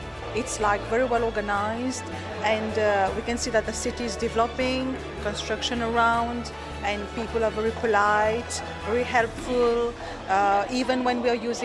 It's like very well organized, and uh, we can see that the city is developing, construction around, and people are very polite, very helpful. Uh, even when we are using